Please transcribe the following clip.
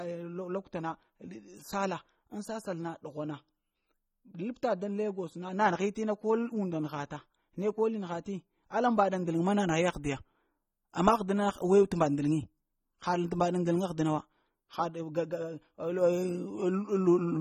lokuta sala ŋ sasal na ɗughwana labtal ndan legos na, nanihi ina kol unda nghata, ne koli nghati alla mbaɗan ndəl ma nanighi ahdiya we e mbaɗa ndəŋi, haɗ t'mbaɗa ndel ahdina wa, haɗ ga-ga a lo-lo